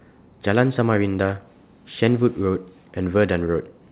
Jalan Samarinda Shenvood Road and Verdun Road